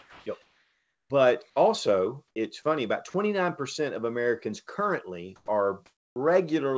empty. Yep. But also, it's funny about 29% of Americans currently are regularly